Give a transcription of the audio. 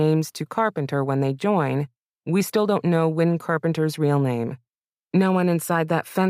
names to Carpenter when they join, we still don't know Wynne Carpenter's real name. No one inside that fence